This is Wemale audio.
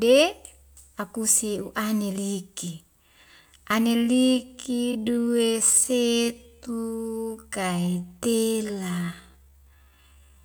ude akuse uane liki, ane liki duwe setu kai tele